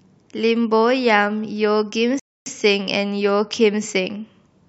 Lim Bo Yam Yeoh Ghim Seng and Yeo Kim Seng